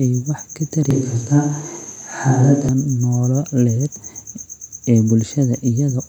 ay wax ka tari karta xaalada nololeed ee bulshada iyada